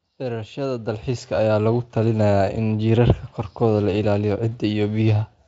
beerashada dalxiiska ayaa lagula talinayaa in jiirarka korkooda la ilaaliyo ciidda iyo biyaha.